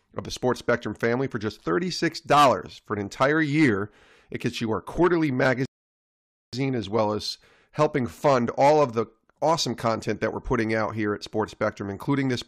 of the Sports Spectrum family for just $36 for an entire year. It gets you our quarterly magazine as well as helping fund all of the awesome content that we're putting out here at Sports Spectrum, including this